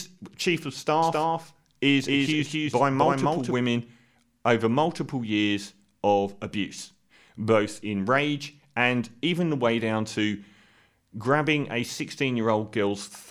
chief of staff, is accused by multiple women over multiple years of abuse, both in rage and even the way down to grabbing a 16 year old girl's